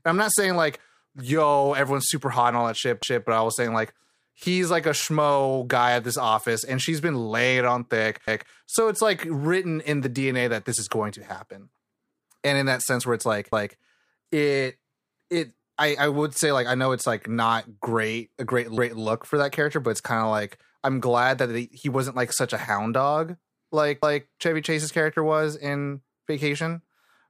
I'm not saying like, Yo, everyone's super hot and all that shit, but I was saying like, he's like a schmo guy at this office and she's been laid on thick. So it's like written in the DNA that this is going to happen and in that sense where it's like it it I, I would say like I know it's like not great a great look for that character, but it's kind of like I'm glad that he wasn't like such a hound dog like Chevy Chase's character was in Vacation,